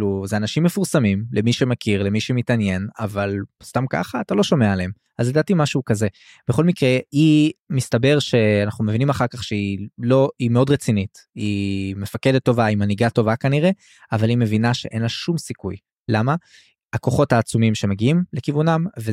כאילו זה אנשים מפורסמים למי שמכיר למי שמתעניין אבל סתם ככה אתה לא שומע עליהם אז לדעתי משהו כזה בכל מקרה היא מסתבר שאנחנו מבינים אחר כך שהיא לא היא מאוד רצינית היא מפקדת טובה היא מנהיגה טובה כנראה אבל היא מבינה שאין לה שום סיכוי למה הכוחות העצומים שמגיעים לכיוונם וזה